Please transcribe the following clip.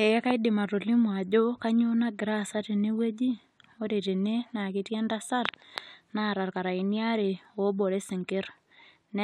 Eeh kaidim atolimu ajo kanyoo nagiraasa tenewueji. Oretene naaketii entasat naata ilkaraini are oobore sinkirr,